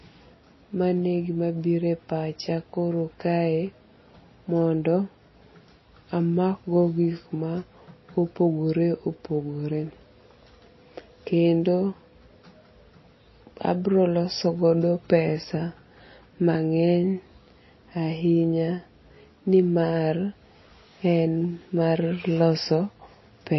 Mano e gima biro e pacha koro kae mondo amak go gik ma opogore opogore. Kendo abiro loso godo pesa mang'eny ahinya nimar en mar loso